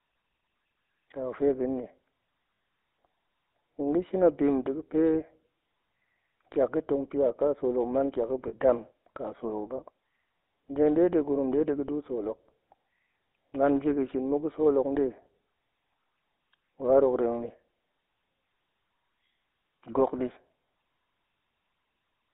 ƙa ga̱ fe ga̱n ni, tong ga̱ shin a bi ma̱ ta̱ ga̱fe, ƙiak ga̱ tong pia ƙa sool hok man ƙiak ga̱ dam ƙa sool hok ba, nde nɗe ɗi gurum ɗe ɗi ga̱du sool hok, man bi ga̱ shin muk ga̱ sool hok nɗe, waar hok reng ni, gok ɗi-gok